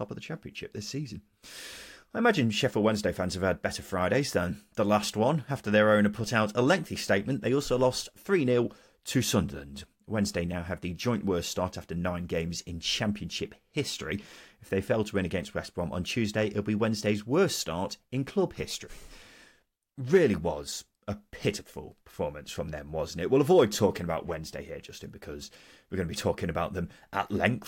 of the Championship this season. I imagine Sheffield Wednesday fans have had better Fridays than the last one. After their owner put out a lengthy statement, they also lost 3 0 to Sunderland. Wednesday now have the joint worst start after nine games in Championship history. If they fail to win against West Brom on Tuesday, it'll be Wednesday's worst start in club history. Really was a pitiful performance from them, wasn't it? We'll avoid talking about Wednesday here, Justin, because we're going to be talking about them at length